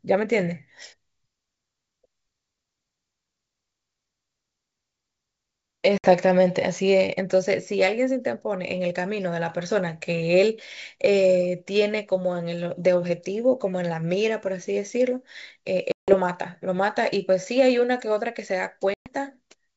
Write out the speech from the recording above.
¿Ya me entiendes? Exactamente, así es. Entonces, si alguien se interpone en el camino de la persona que él eh, tiene como en el, de objetivo, como en la mira, por así decirlo, eh, él lo mata, lo mata. Y pues sí hay una que otra que se da cuenta